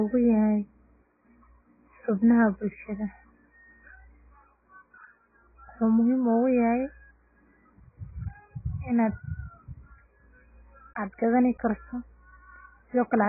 ugu yahay xubnaha bulshaada, wuxuu muhiim ogu yahay in aad gadhani karto sithokale